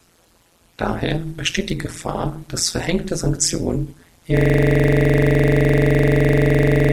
Daher besteht die Gefahr, dass verhängte Sanktionen eher